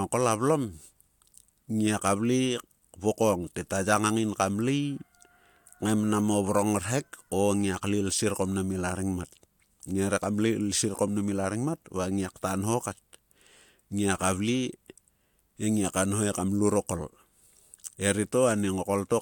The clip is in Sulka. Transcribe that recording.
ngokol a vlom, ngia ka vle kvokong te ta ya ngaing ngain kam lei kngae mnam a vrong rhek, o, ngiak lei lsir ko mnam ila rengmat. Ngia re kam lei lsir mnam ila rengmat, va ngia kta nho kat. Ngiaka vle he ngiaka nho ekam lurokol. Erieto ane ngokol to